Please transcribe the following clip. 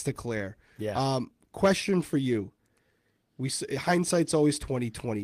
to Claire. Yeah. Um, question for you: We hindsight's always twenty twenty,